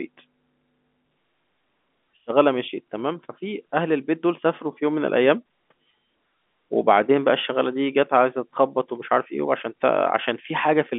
البيت الشغاله مشيت تمام ففي اهل البيت دول سافروا في يوم من الايام وبعدين بقى الشغاله دي جت عايزه تخبط ومش عارف ايه وعشان تا... عشان في حاجه في